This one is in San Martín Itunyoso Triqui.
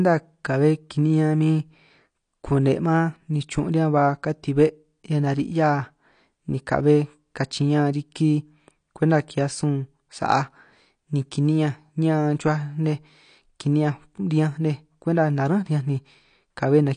ka'be kini'ñan min kune' man nichun' riñan ba katin be' ñan nari' ñaan, ni ka'be kachin ñaan riki kwenta ki'hiaj sun sa'aj ni kini'ñanj ñaan chuhuaj nej kini'ñanj riñanj nej, kwenta narán riñanj ni ka'be